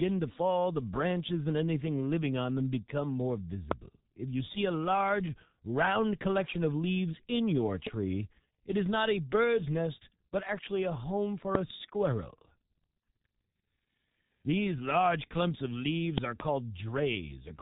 begin to fall, the branches and anything living on them become more visible. If you see a large, round collection of leaves in your tree, it is not a bird's nest, but actually a home for a squirrel. These large clumps of leaves are called drays,